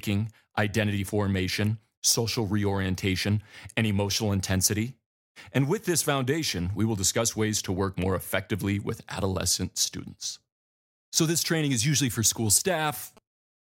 taking, identity formation, social reorientation, and emotional intensity. And with this foundation, we will discuss ways to work more effectively with adolescent students. So, this training is usually for school staff.